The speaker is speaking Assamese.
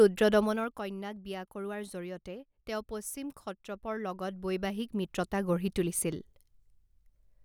ৰুদ্ৰদমনৰ কন্যাক বিয়া কৰোৱাৰ জৰিয়তে তেওঁ পশ্চিম ক্ষত্ৰপৰ লগত বৈবাহিক মিত্ৰতা গঢ়ি তুলিছিল।